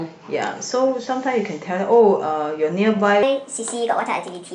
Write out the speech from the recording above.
ya so sometime you can tell them oh your nearby C_C got what type of activity